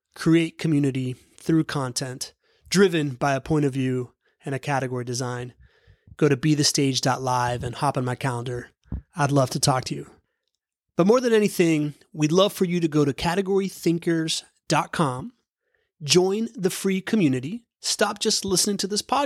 create community through content driven by a point of view and a category design, go to bethestage.live and hop on my calendar. I'd love to talk to you. But more than anything, we'd love for you to go to categorythinkers.com, join the free community, stop just listening to this